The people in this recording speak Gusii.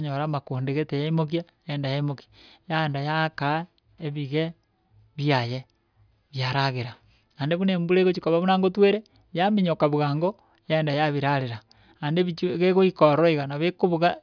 yanyora amakonde gete yaimokia, yaenda yaimoki, yaenda yaaka ebige biaye biaragera. Naende buna embura egochi koba buna ngotwere yaminyoka bwango, yaenda yabirarera, ande ebichu gegoika ororo iga nabo ekobuga